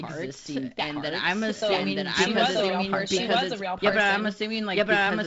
existing parts yeah. and then i'm assuming so because she was a real part- person yeah but i'm